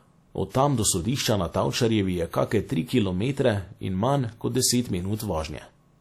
Od tam do sodišča na Tavčarjevi je kake tri kilometre in manj kot deset minut vožnje.